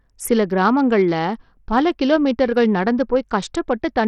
சில கிராமங்கள்ள பல கிலோமீட்டர்கள் நடந்துபோய் கஷ்டப்பட்டு,